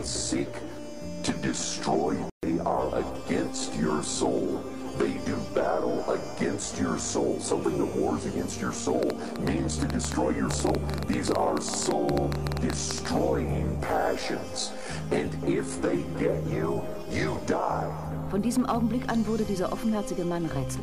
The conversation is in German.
seek destroyed. They are against your soul. They do battle against your soul. Something that wars against your soul means to destroy your soul. These are soul destroying passions. And if they get you, you die. Von diesem Augenblick an wurde dieser offenherzige Mann rätselhaft.